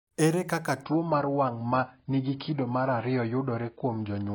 Ere kaka tuwo mar wang’ ma nigi kido mar 2 yudore kuom jonyuol?